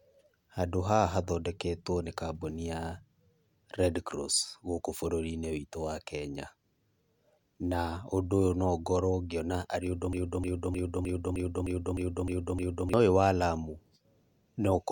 handũ haha hathondeketwo nĩ kambuni ya Redcross gũkũ bũrũri-inĩ ũyũ witũ wa Kenya. Na ũndũ ũyũ no ngorwo ngĩona arĩ ũndũ ũyũ wa Lamu no ũkorwo